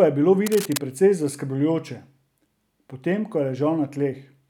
je bilo videti precej zaskrbljujoče, potem ko je ležal na tleh.